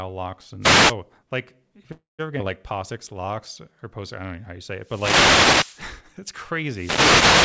locks and oh, like if you ever get like POSIX locks or POSIX, I don't know how you say it, but like it's crazy that like